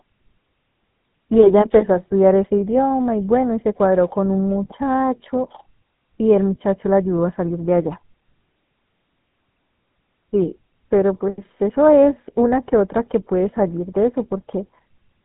Y ella empezó a estudiar ese idioma y bueno, y se cuadró con un muchacho y el muchacho la ayudó a salir de allá. Sí, pero pues eso es una que otra que puede salir de eso, porque